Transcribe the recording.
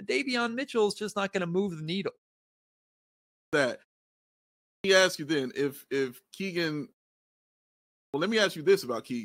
And Davion Mitchell's just not going to move the needle. that. me ask you then if if Keegan let me ask you this about Keegan.